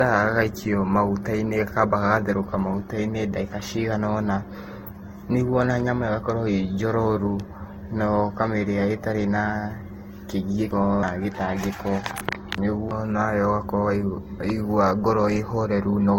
gagaikio maguta-inĩ gakamba gagatherũka maguta-ini ndagĩka cigana ũna. Nĩguo ona nyama ĩyo ĩgakorwo ĩĩ njororu, na ũkamĩria ĩtari na kĩgio kana gĩtangĩko, nĩguo nawe ũgakorwo waigua ngoro ĩĩ horeru na